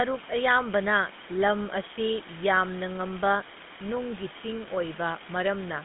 ꯁꯔꯨꯛ ꯑꯌꯥꯝꯕꯅ ꯂꯝ ꯑꯁꯤ ꯌꯥꯝꯅ ꯉꯝꯕ ꯅꯨꯡꯒꯤ ꯆꯤꯡ ꯑꯣꯏꯕ ꯃꯔꯝꯅ